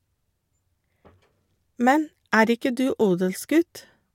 - Men er ikke du odelsgutt?